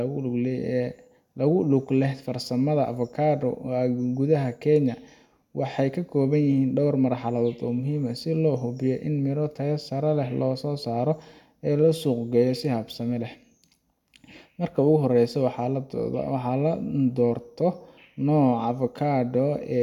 ee ku lug leh farsamada avocado ga gudaha Kenya waxay ka kooban yihiin dhowr marxaladood oo muhiim ah si loo hubiyo in miro tayo sare leh la soo saaro lana suuq geeyo si habsami leh. Marka ugu horreysa, waa in la doorto nooca avocado ga